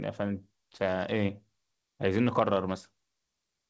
فاهم فايه عايزين نقرر مثلا